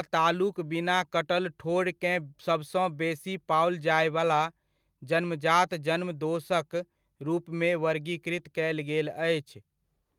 तालुक बिना कटल ठोढ़केँ सबसँ बेसी पाओल जायवला जन्मजात जन्म दोषक रूपमे वर्गीकृत कयल गेल अछि।